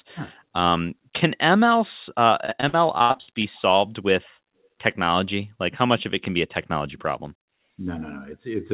Huh. Um, can ML uh, ML ops be solved with technology? Like how much of it can be a technology problem? No, no, no. It's it's a